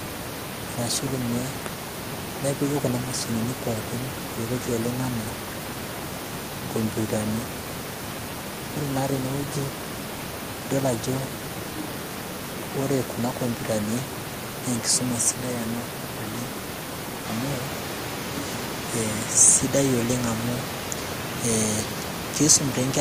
arashu dii ninye nepiki kuna mashinini pookin yioloti oleng enaa inkoputani. Ore naa tene wueji idol ajo wore kuna kopitani naa enkisuma sidai ena oleng amu, eh sidai oleng amu, eh kisum dii